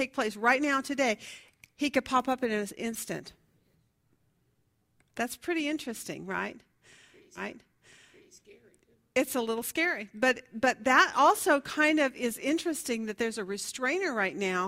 take place right now today, he could pop up in an instant. That's pretty interesting, right? it's a little scary. But, but that also kind of is interesting that there's a restrainer right now.